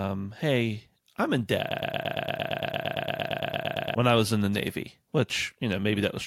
hey, I'm in debt, when I was in the Navy, which, you know, maybe that was